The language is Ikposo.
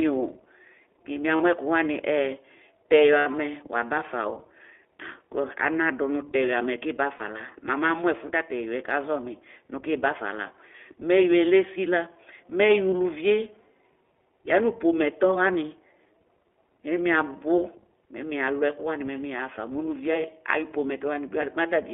ki miamʋ ɛkʋ wani ɛɛ tɛyi amɛ ʋabafa o kokʋ anadʋ nʋ tɛyi amɛ kibafala mamamʋ ɛfʋ nʋ tatɛʋrɛ kama zɔmi nʋ kibafala mɛ ɛwiɛ lesila mɛ yɛ ʋlʋvie yanʋ pomɛtɔwani mɛ miabʋ mɛ mialʋ ɛkʋ wani mɛ mixafa mʋlʋvie ayʋ pomɛtɔ wani mɛ